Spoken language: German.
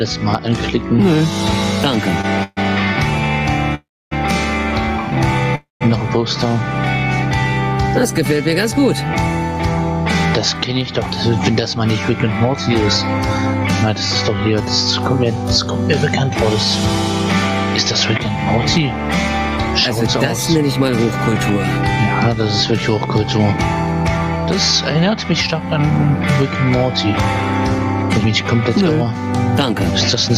alles mal anklicken. Nö, danke. Noch ein Poster. Das gefällt mir ganz gut. Das kenne ich doch, das, wenn das mal nicht Rick und Morty ist. Na, das ist doch hier, das kommt mir, das kommt mir bekannt vor. Das, ist das Rick and Morty? Schaut's also das aus. nenne ich mal Hochkultur. Ja, das ist wirklich Hochkultur. Das erinnert mich stark an Rick and Morty. Wenn ich mich komplett Nö. irre. Danke. Ist das eine